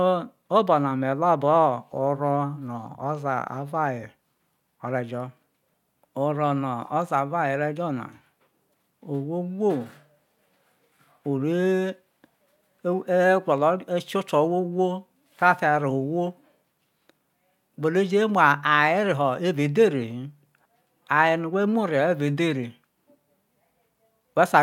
obo na me lo abo oro no oza avo aye o re jo oro no oza avo aye are jo na owho owho ore e gwolo kie oto owho owho tao a te re ho owho, kpeno o je umo aye re ho evao edhere he aye no whe mu reho evao edhere whe sai